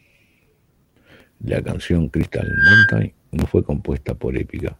La canción "Crystal Mountain" no fue compuesta por Epica.